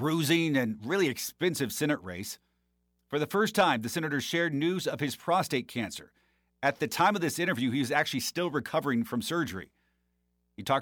bruising and really expensive Senate race. For the first time, the senator shared news of his prostate cancer. At the time of this interview, he was actually still recovering from surgery. He talks